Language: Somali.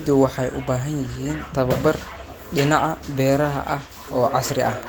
waxay u baahan yihiin tababar dhinaca beeraha ah oo casri ah.